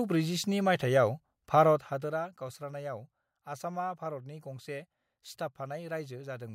"1947 मायथाइयाव भारत हादोरआ गावस्रानायाव, आसामआ भारतनि गंसे सिथाबफानाय रायजो जादोंमोन।"